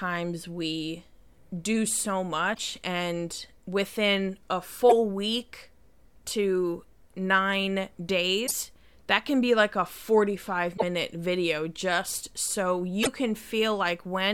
times we do so much and within a full week to 9 days that can be like a 45 minute video just so you can feel like when